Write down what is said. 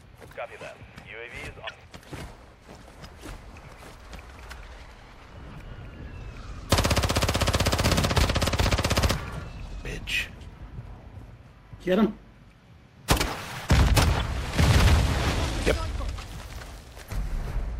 Copy that. UAV is Bitch. Get him.